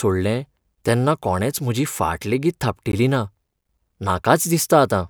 सोडलें तेन्ना कोणेच म्हजी फाट लेगीत थापटिली ना, नाकाच दिसता आतां